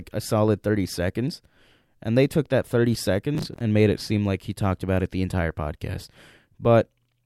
a solid thirty seconds and they took that 30 seconds and made it seem like he talked about it the entire podcast. But